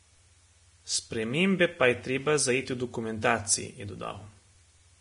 Spremembe pa je treba zajeti v dokumentaciji, je dodal.